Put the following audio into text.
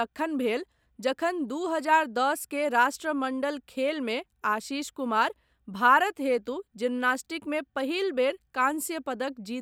तखन भेल जखन दू हजार दश के राष्ट्रमण्डल खेलमे आशीष कुमार भारत हेतु जिम्नास्टिकमे पहिल बेर कांस्य पदक जीत